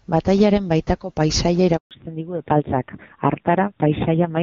Batailaren baitako paisaia erakusten digu Epaltzak, hartara, paisaia maiz